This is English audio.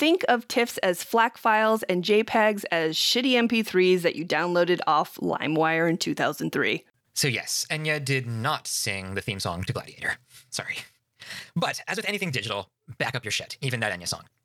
Think of TIFFs as FLAC files and JPEGs as shitty MP3s that you downloaded off LimeWire in 2003. So, yes, Enya did not sing the theme song to Gladiator. Sorry. But as with anything digital, back up your shit, even that Enya song.